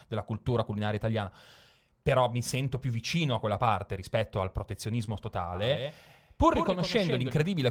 della cultura culinaria italiana, però mi sento più vicino a quella parte rispetto al protezionismo totale pur riconoscendo l'incredibile